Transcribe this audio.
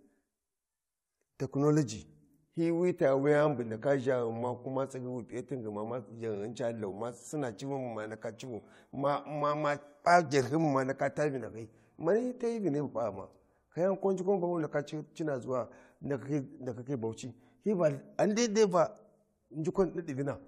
technology hi wita wuyani bu ndake ghaghun ma kuma tsagi wi piyati ghima ghanghan ca ihau ma simagma civun buma ndake taa vivace ma mani hi tahi vinahi bu p’aghuma kaya ni ko njukwana bawu dake cina zuwa nakekhi Bauchi njukwan nidi vina